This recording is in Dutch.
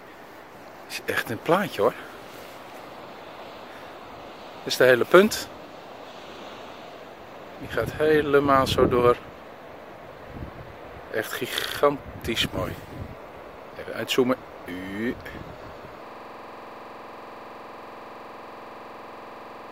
is echt een plaatje hoor. Dit is de hele punt. Die gaat helemaal zo door. Echt gigantisch mooi. Even uitzoomen.